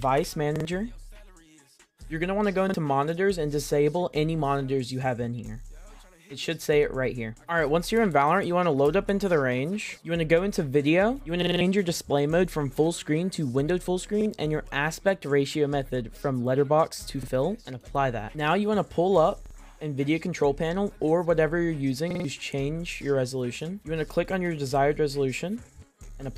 device manager. You're going to want to go into monitors and disable any monitors you have in here. It should say it right here. All right, once you're in Valorant, you want to load up into the range. You want to go into video. You want to change your display mode from full screen to windowed full screen and your aspect ratio method from letterbox to fill and apply that. Now you want to pull up NVIDIA control panel or whatever you're using to change your resolution. You want to click on your desired resolution and